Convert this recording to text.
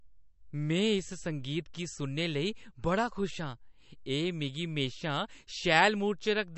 में इस संगीत गी सुनने लेई बड़ा खुश आं। एह् मिगी म्हेशा शैल मूड च रखदा